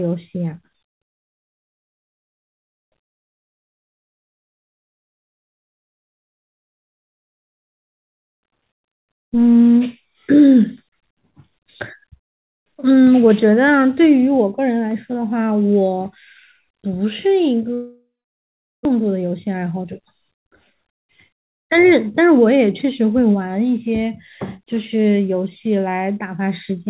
游戏呀？嗯嗯，我觉得啊，对于我个人来说的话，我不是一重度的游戏爱好者，但是但是我也确实会玩一些就是游戏来打发时